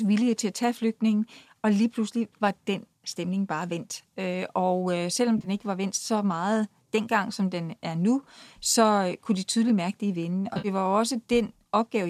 villige til at tage flygtninge, og lige pludselig var den stemning bare vendt. Øh, og øh, selvom den ikke var vendt så meget dengang, som den er nu, så øh, kunne de tydeligt mærke det i vinden. Og det var også den opgave,